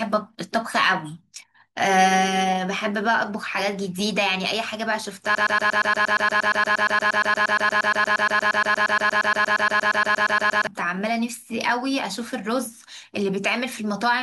بحب الطبخ قوي أه بحب بقى أطبخ حاجات جديدة يعني أي حاجة بقى شفتها كنت عمالة نفسي قوي أشوف الرز اللي بيتعمل في المطاعم